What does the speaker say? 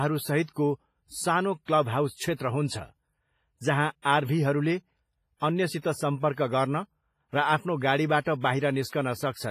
भान्साहरूसहितको सानो क्लबहाउस क्षेत्र हुन्छ जहाँ आरभीहरूले अन्यसित सम्पर्क गर्न र आफ्नो गाडीबाट बाहिर निस्कन सक्छन्।